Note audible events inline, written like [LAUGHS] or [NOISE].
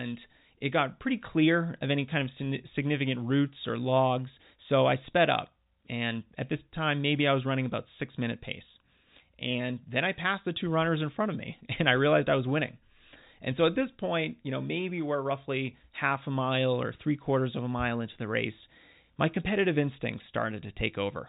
it got pretty clear of any kind of significant roots or logs, so I sped up. And at this time, maybe I was running about six minute pace. And then I passed the two runners in front of me, [LAUGHS] and I realized I was winning. And so at this point, you know, maybe we're roughly half a mile or three quarters of a mile into the race, my competitive instincts started to take over.